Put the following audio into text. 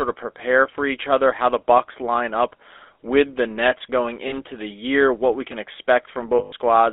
sort of prepare for each other, how the Bucks line up with the Nets going into the year, what we can expect from both squads